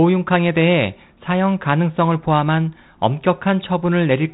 저우융캉에 대해 사형 가능성을 포함한 엄격한 처분을 내릴